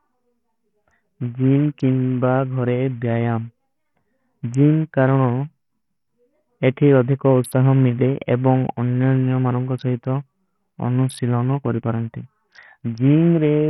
ଜୀମ କିଂବା ଘରେ ବ୍ଯାଯାମ ଜୀମ କାରଣ ଏଠୀ ଅଧିକା ଉସ୍ତାହମ। ମିଲେ ଏବଂଗ ଅନ୍ଯାଲ୍ଯମାରଂଗ ସହୀତ ଅନୁଶିଲାନ କରୀ ପରଂତେ। ଜୀମ ରେ